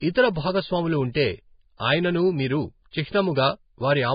ఇతర భాగస్వాములు ఉంటే, అయిననూ మీరు చిహ్నముగా వారి